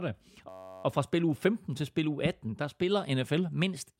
og fra spil uge 15 til spil uge 18, der spiller NFL mindst